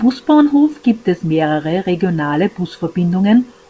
Busbahnhof gibt es mehrere regionale Busverbindungen,